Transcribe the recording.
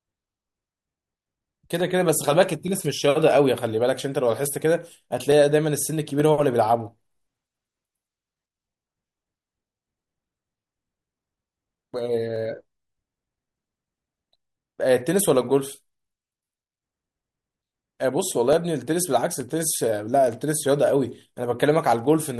كده كده بس خلي بالك التنس مش رياضه قوي خلي بالك عشان انت لو لاحظت كده هتلاقي دايما السن الكبير هو اللي بيلعبه آه، آه، التنس ولا الجولف آه، بص والله يا ابني التنس بالعكس التنس آه، لا التنس رياضه قوي انا بكلمك على الجولف ان